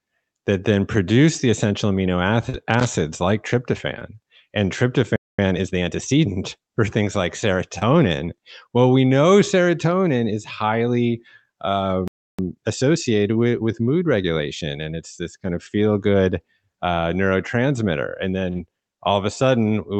that then produce the essential amino acids like tryptophan, and tryptophan is the antecedent for things like serotonin. Well, we know serotonin is highly um, associated with, with mood regulation, and it's this kind of feel good uh, neurotransmitter. And then all of a sudden we